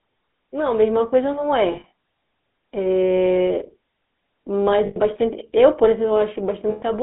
Não, mesma coisa não é. É, Mas bastante. Eu, por exemplo, eu acho bastante